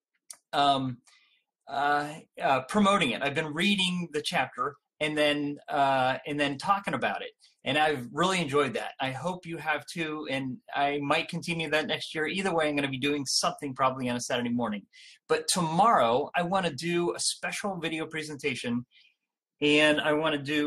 um, uh, uh, promoting it. I've been reading the chapter, and then uh, and then talking about it. And I've really enjoyed that. I hope you have too. And I might continue that next year. Either way, I'm going to be doing something probably on a Saturday morning. But tomorrow, I want to do a special video presentation, and I want to do